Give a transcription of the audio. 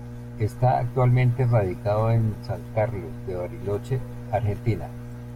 Está actualmente radicado en San Carlos de Bariloche, Argentina.